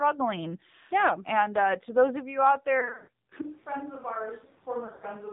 struggling. Yeah. And uh, to those of you out there, friends of ours, former friends of